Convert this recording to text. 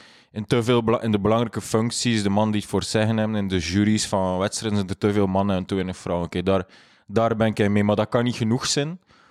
in, te veel in de belangrijke functies, de man die het voor zeggen hebben, in de juries van wedstrijden zijn er te veel mannen en te weinig vrouwen. Oké, daar, daar ben ik mee. Maar dat kan niet genoeg zijn